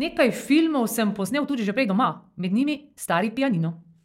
Nekaj filmov sem posnel tudi že prej doma, med njimi Stari pianino.